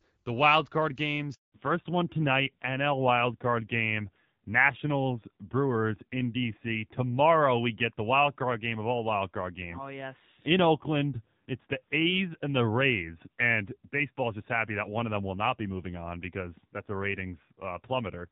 the wild card games. First one tonight, NL wild card game. Nationals Brewers in DC. Tomorrow we get the wild card game of all wild card games. Oh yes. In Oakland, it's the A's and the Rays, and baseball is just happy that one of them will not be moving on because that's a ratings uh, plummeter.